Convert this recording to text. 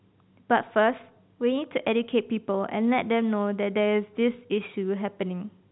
but first we need to educate people and let them know that there is this issue happening